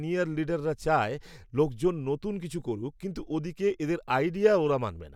senior লিডাররা চায় লোকজন নতুন কিছু করুক কিন্তু ওদিকে এদের আইডিয়া ওঁরা মানবে